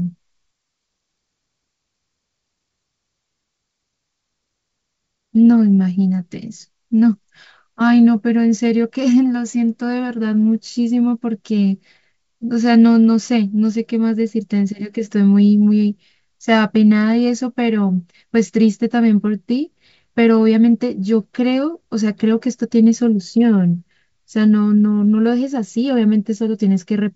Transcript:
No, imagínate eso. No, ay, no, pero en serio que lo siento de verdad muchísimo porque O sea, no, no sé, no sé qué más decirte, en serio que estoy muy, muy, o sea, apenada y eso, pero pues triste también por ti, pero obviamente yo creo, o sea, creo que esto tiene solución. O sea, no, no, no lo dejes así, obviamente solo tienes que